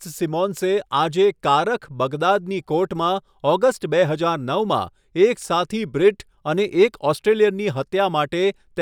ફિટ્ઝસિમોન્સે આજે કારખ, બગદાદની કોર્ટમાં ઓગસ્ટ બે હજાર નવમાં એક સાથી બ્રિટ અને એક ઓસ્ટ્રેલિયનની હત્યા માટે